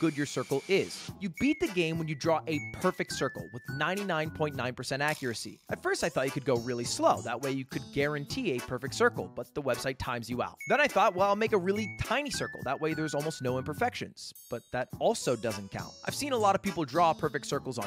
good your circle is. You beat the game when you draw a perfect circle with 99.9% .9 accuracy. At first I thought you could go really slow, that way you could guarantee a perfect circle, but the website times you out. Then I thought, well, I'll make a really tiny circle, that way there's almost no imperfections, but that also doesn't count. I've seen a lot of people draw perfect circles on